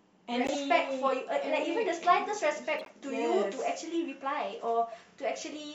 respect for you like even the slightest respect to you to actually reply or to actually